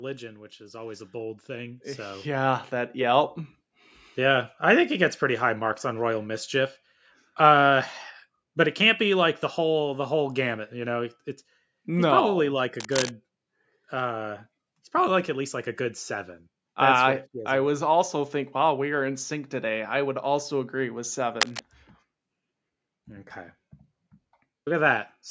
religion which is always a bold thing eh, so yeah that yelp yeah i think it gets pretty high marks on royal mischief uh but it can't be like the whole the whole gamut you know it's, it's no. probably like a good uh probably like at least like a good seven. I I was also think, wow, we are in sync today. I would also agree with seven. Okay. Look at that.